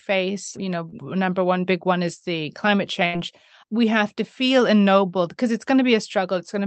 face, you know, number one big one is the climate change we have to feel ennobled because it's going to be a struggle. It's going to